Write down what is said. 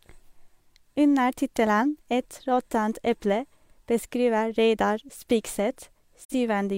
Under tittelen «Et råttent eple» beskriver Reidar Spigseth 7.